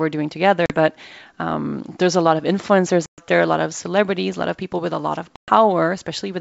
we're doing together. But um, there's a lot of influencers there, a lot of celebrities, a lot of people with a lot of power, especially